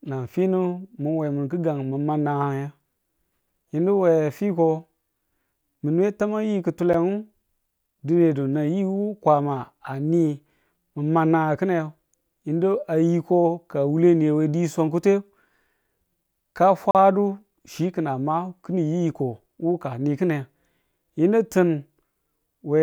nan fino mi̱n we min gi̱gang mi̱n man nagange yinu we fiko, mi̱n nwe tamang yi ki̱tuleyu dine do na yu Kwama a ni mi̱n ma nagang ki̱n ne yinu a yiko ka wuleni we di swankuten ka fwadu chi ki̱n a ma ki̱ ni̱n yiko wu ka nikine. yin ti̱n we